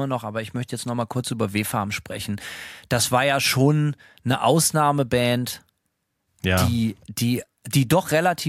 noch, aber ich möchte jetzt nochmal kurz über W-Farm sprechen. Das war ja schon eine Ausnahmeband, ja. die, die die doch relativ